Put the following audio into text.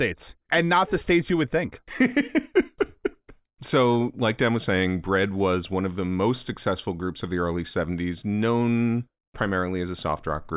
states and not the states you would think. so, like Dan was saying, Bread was one of the most successful groups of the early 70s, known primarily as a soft rock